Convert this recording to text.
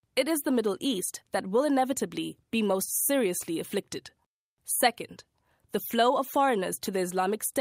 It is the Middle East that will inevitably be most seriously afflicted. Second, the flow of foreigners to the Islamic